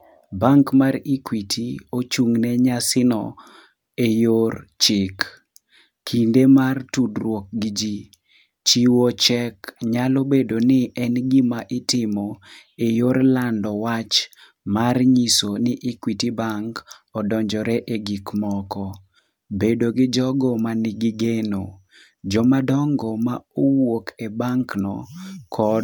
bank mar Equity ochung'ne nyasino e yor chik. Kinde mar tudruok gi ji: chiwo chek nyalo bedo ni gima itimo e yor lando wach mar nyiso ni Equity bank odonjore e gikmoko. Bedo gi jogo ma nigi geno: jomadongo mowuok e bank no, kod